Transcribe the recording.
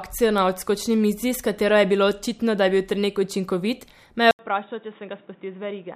reakcijo na odskočni mizi, s katero je bilo očitno, da je bil trening učinkovit, me je vprašal, če sem ga spustil z verige.